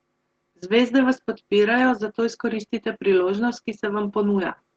Zvezde vas podpirajo, zato izkoristite priložnost, ki se vam ponuja.